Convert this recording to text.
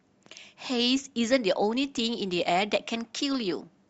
haze isn't the only thing in the air that can kill you